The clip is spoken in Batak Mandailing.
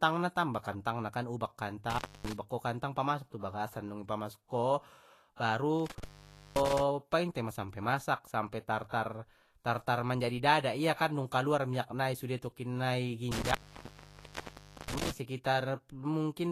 kantang na tamba kantangna ubak kantang i ubak ko kantang pamasuk tu bagasan dung i pamasuk ko baru, painte ma sampe masak sampe tar tar manjadi dadak ia kan dung kaluar miak nai sude i sekitar mungkin